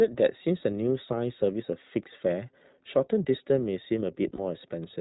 that since the new science service a fixed fare shorter distances may seem a bit more expensive